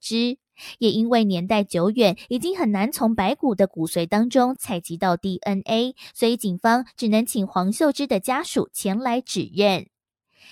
芝。也因为年代久远，已经很难从白骨的骨髓当中采集到 DNA，所以警方只能请黄秀芝的家属前来指认。